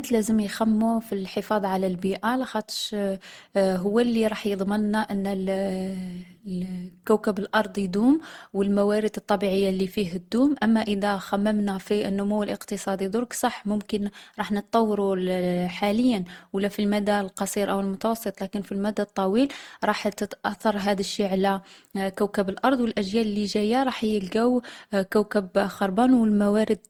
لازم يخممو في الحفاظ على البيئة لاخاطش هو لي راح يضمن لنا أن الـ الـ كوكب الأرض يدوم و الموارد الطبيعية لي فيه دوم. أما إذا خممنا في النمو الاقتصادي ضرك، صح ممكن رح نطوّرو حاليا و لا في المدى القصير أو المتوسط لاكن في المدى الطويل راح تتأثر هاذ الشي على كوكب الأرض و الأجيال لي جاية راح يلقاو كوكب خربان و الموارد